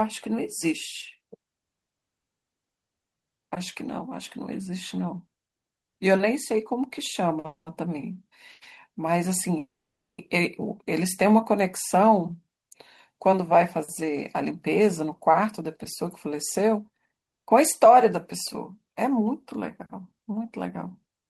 acho que não existe. Acho que não, acho que não existe, não. E eu nem sei como que chama também. Mas assim, e- o- eles têm uma conexão quando vai fazer a limpeza no quarto da pessoa que faleceu com a história da pessoa. É muito legal, muito legal,